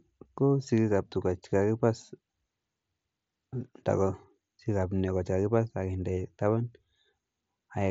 ko sikik ap tuka che kakipas ndak ko sikik ap neko che kakinde taban ak